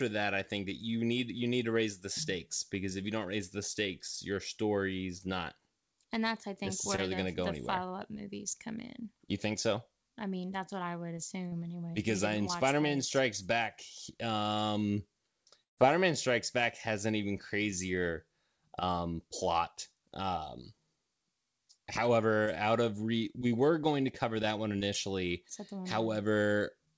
that. I think that you need you need to raise the stakes because if you don't raise the stakes, your story's not. And that's I think necessarily where the, go the follow up movies come in. You think so? I mean, that's what I would assume anyway. Because in Spider Man Strikes Back, um, Spider Man Strikes Back has an even crazier um, plot. Um, however, out of re- we were going to cover that one initially. That one? However,